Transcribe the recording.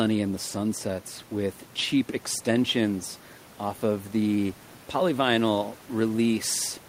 Sonny and the Sunsets with cheap extensions off of the polyvinyl release